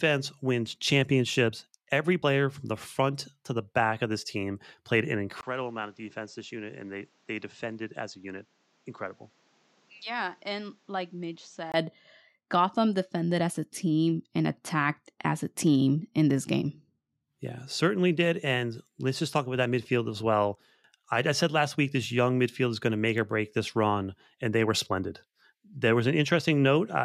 defense wins championships. Every player from the front to the back of this team played an incredible amount of defense this unit and they they defended as a unit. Incredible. Yeah, and like Midge said, Gotham defended as a team and attacked as a team in this game. Yeah, certainly did. And let's just talk about that midfield as well. I, I said last week this young midfield is going to make or break this run, and they were splendid there was an interesting note. I